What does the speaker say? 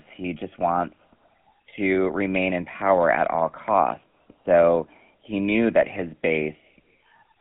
He just wants to remain in power at all costs. So he knew that his base,